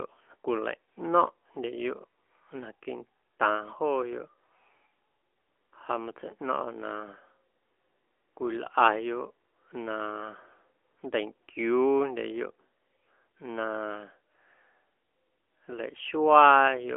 cwilaꞌno̱ⁿꞌndyeyoꞌ naquiiꞌntaaⁿ jooyoꞌ ja matseiꞌno̱ⁿꞌa na cwilꞌayoꞌ na nteinquiuundyeyoꞌ, na nlaxuaayoꞌ,